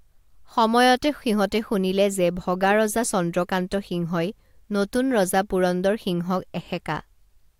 সময়তে সিহঁতে শুনিলে যে ভগা ৰজা চন্দ্ৰকান্ত সিংহই নতুন ৰজা পুৰন্দৰ সিংহক এসেকা